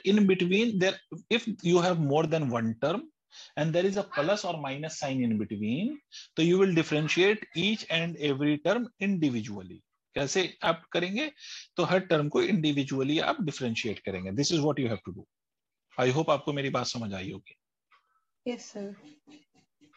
in between there if you have more than one term and there is a plus और minus sign in between तो you will differentiate each and every term individually कैसे आप करेंगे तो हर term को individually आप differentiate करेंगे this is what you have to do I hope आपको मेरी बात समझ आई होगी यस सर